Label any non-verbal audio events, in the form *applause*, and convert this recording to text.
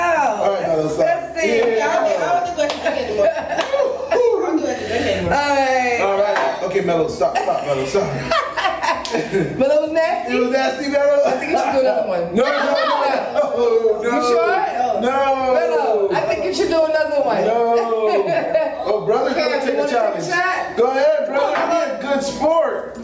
Melo. Sorry. Melo *laughs* was nasty. It was nasty Melo. I think you should do another one. No, no, no, no. no. *laughs* You sure? No. no. I think you should do another one. No. *laughs* Oh, brother's okay, gonna take a challenge. Take a Go ahead, brother. Come Be a good sport.